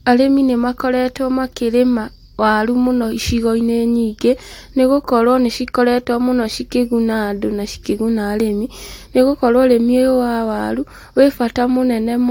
Arĩmi nĩ makoretwo makĩrĩma waru mũno icigo-inĩ nyingĩ, nĩ gũkorwo nĩ cikoretwo mũno cikĩguna andũ, na cikĩguna arĩmi, nĩgũkorwo ũrĩmi ũyũ wa waru wĩbata